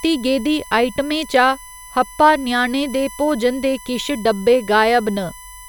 गेदी आइटमें चा हप्पा ञयाणें दे भोजन दे किश डब्बे गायब न।